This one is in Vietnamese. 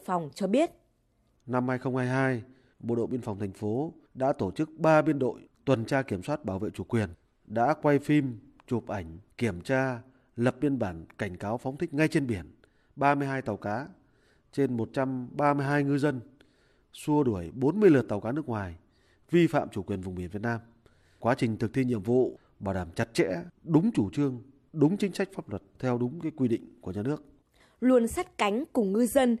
Phòng cho biết. Năm 2022, Bộ đội Biên phòng thành phố đã tổ chức 3 biên đội tuần tra kiểm soát bảo vệ chủ quyền, đã quay phim, chụp ảnh, kiểm tra, lập biên bản cảnh cáo phóng thích ngay trên biển 32 tàu cá, trên 132 ngư dân, xua đuổi 40 lượt tàu cá nước ngoài vi phạm chủ quyền vùng biển Việt Nam. Quá trình thực thi nhiệm vụ bảo đảm chặt chẽ, đúng chủ trương, đúng chính sách pháp luật theo đúng cái quy định của nhà nước. Luôn sát cánh cùng ngư dân